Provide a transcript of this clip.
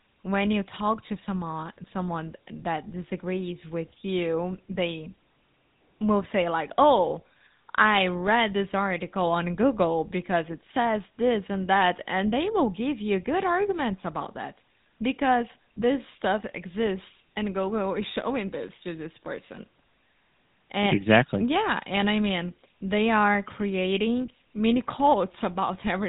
when you talk to someone someone that disagrees with you, they will say like, "Oh, I read this article on Google because it says this and that," and they will give you good arguments about that because this stuff exists and Google is showing this to this person. And exactly. Yeah, and I mean, they are creating mini cults about